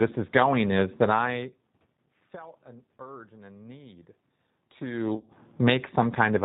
this is going is that I felt an urge and a need to make some kind of